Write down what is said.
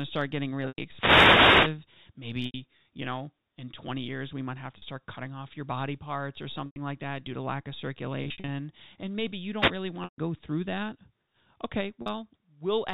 to start getting really expensive. Maybe, you know, in 20 years, we might have to start cutting off your body parts or something like that due to lack of circulation. And maybe you don't really want go through that. Okay, well, we'll